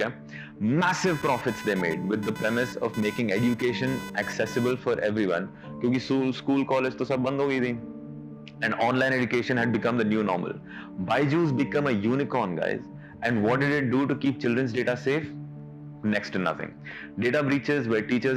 okay? Massive profits they made with the premise of making education accessible for everyone. because school, college to sab बंद ho gayi थी and online education had become the new normal. Byju's become a unicorn, guys. And what did it do to keep children's data safe? Next to nothing. Data breaches where teachers'